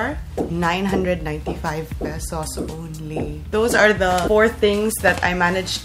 995 pesos only. Those are the four things that I managed